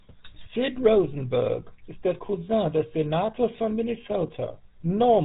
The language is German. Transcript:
Sid Rosenberg ist der Cousin des Senators von Minnesota Norm